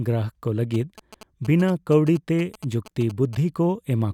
ᱜᱨᱟᱦᱚᱠ ᱠᱚ ᱞᱟᱹᱜᱤᱫ ᱵᱤᱱᱟᱹ ᱠᱟᱹᱣᱰᱤᱛᱮ ᱡᱩᱠᱛᱤ ᱵᱩᱨᱫᱷᱤ ᱠᱚ